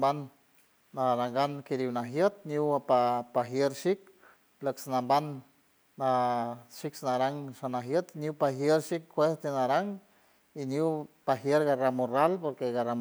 sanbam arangan kiriuw najiet ñiuwua pa pajier shic lex nanbam na shix naran jana jiet niu pajier shi puej ti naran iñiu pajier garra morral porque guerra